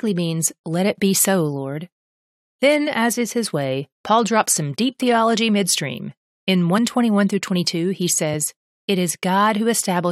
means, Let it be so, Lord. Then, as is his way, Paul drops some deep theology midstream. In 121 through 22, he says, It is God who establishes